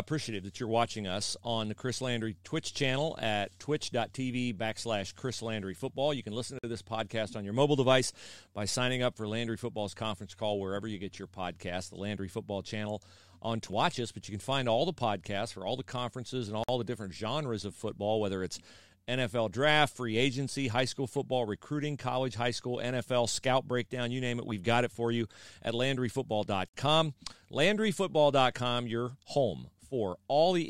appreciative that you're watching us on the Chris Landry Twitch channel at twitch.tv backslash Chris Landry Football. You can listen to this podcast on your mobile device by signing up for Landry Football's conference call wherever you get your podcast, the Landry Football channel on to watch us, but you can find all the podcasts for all the conferences and all the different genres of football, whether it's NFL draft, free agency, high school football, recruiting, college, high school, NFL, scout breakdown, you name it, we've got it for you at LandryFootball.com. LandryFootball.com, your home for all the